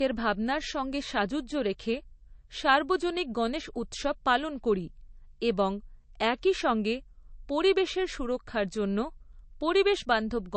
ভাবনার সঙ্গে সাযুজ্য রেখে সার্বজনিক গণেশ উৎসব পালন করি এবং একই সঙ্গে পরিবেশের সুরক্ষার জন্য পরিবেশ বান্ধব